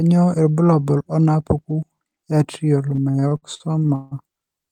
Kainyio irbulabul onaapuku Atrial myxoma,